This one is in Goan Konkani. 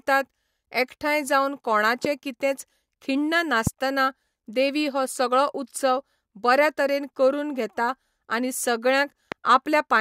एकठांय जावन कोणाचे कितेंच खिण्ण नासताना देवी हो सगळो उत्सव बऱ्या तरेन करून घेता आनी सगळ्यांक आपल्या